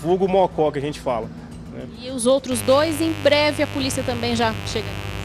vulgo mocó que a gente fala. Né? E os outros dois, em breve a polícia também já chega neles?